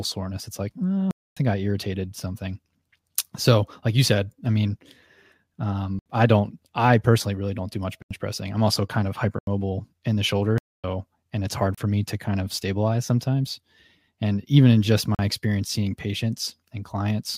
soreness. It's like, oh, think I irritated something. So, like you said, I mean, um, I don't, I personally really don't do much bench pressing. I'm also kind of hypermobile in the shoulders. So, and it's hard for me to kind of stabilize sometimes. And even in just my experience seeing patients and clients,